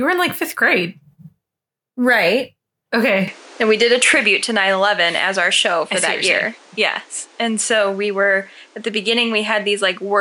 were in like fifth grade. Right. Okay. And we did a tribute to 9 11 as our show for I that year. Yes. And so we were, at the beginning, we had these like